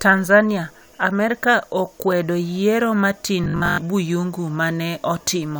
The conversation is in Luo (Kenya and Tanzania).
Tanzania: Amerka okwedo Yiero Matin ma Buyungu mane otimo